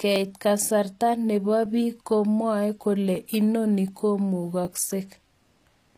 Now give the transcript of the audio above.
keit kasarta nepo pik komwae kole noni komukasek.